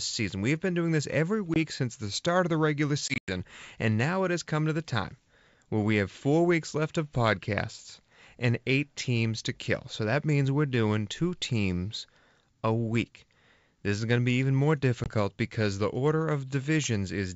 season. We have been doing this every week since the start of the regular season, and now it has come to the time where we have four weeks left of podcasts and eight teams to kill. So that means we're doing two teams a week. This is going to be even more difficult because the order of divisions is